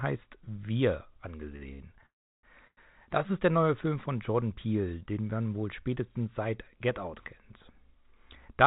heißt, Wir angesehen. Das ist der neue Film von Jordan Peele, den man wohl spätestens seit Get Out kennt. Da